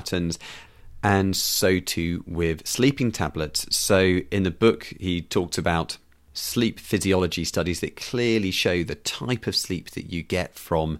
patterns and so too with sleeping tablets. So, in the book, he talked about sleep physiology studies that clearly show the type of sleep that you get from